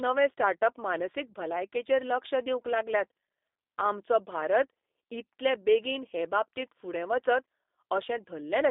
नवे start up मानसीक भलायकेचेर लक्ष दिवंक लागल्यात आमचो भारत इतले बेगीन हेबाबतींत फुडें वचत अशें धल्लें